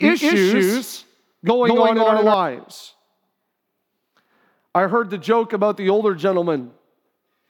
the issues going on in our lives. I heard the joke about the older gentleman,